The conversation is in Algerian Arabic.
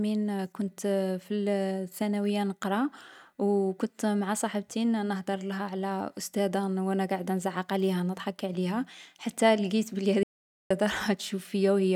من كنت في الـ الثانوية نقرا، و و كنت مع صحبتي نـ نهدر لها على أستاذة و نـ وانا قاعدة نزعق عليها و نضحك عليها، حتى لقيت بلي هاذيك الأستاذة راها تشوف فيا هي